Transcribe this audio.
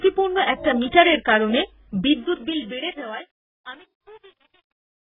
ত্রুটিপূর্ণ একটা মিটারের কারণে বিদ্যুৎ বিল বেড়ে যাওয়ায়, আমি খুবই রেগে গেছিলাম।